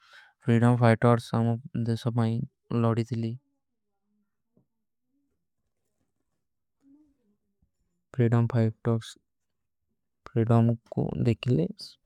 ପ୍ରିଡମ। ଝାତର୍ସ ଜବୀ ମେଂ ଲୋଡୀ ଥୀଲି ପ୍ରେଡମ ଝାତର୍ସ ପ୍ରେଡାମ। କୋ ଦେଖିଲେ ସୁଟା